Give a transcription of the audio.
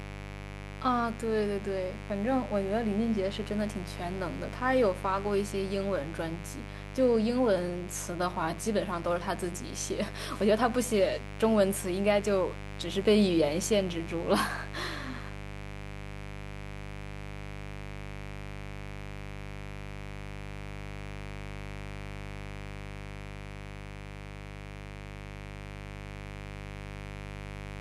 啊，对对对，反正我觉得林俊杰是真的挺全能的，他也有发过一些英文专辑，就英文词的话，基本上都是他自己写。我觉得他不写中文词，应该就只是被语言限制住了。